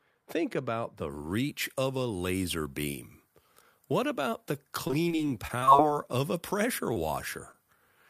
Think about the reach of a laser beam. What about the cleaning power of a pressure washer? These